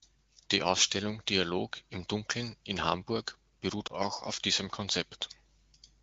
Die Ausstellung Dialog im Dunkeln in Hamburg beruht auch auf diesem Konzept.